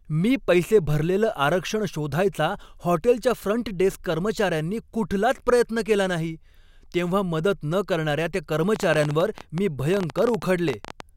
मी पैसे भरलेलं आरक्षण शोधायचा हॉटेलच्या फ्रंट डेस्क कर्मचाऱ्यांनी कुठलाच प्रयत्न केला नाही तेव्हा मदत न करणाऱ्या त्या कर्मचाऱ्यांवर मी भयंकर उखडले.